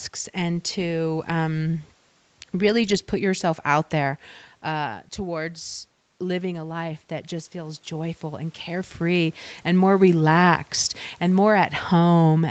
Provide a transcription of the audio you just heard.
and to um, really just put yourself out there uh, towards living a life that just feels joyful and carefree and more relaxed and more at home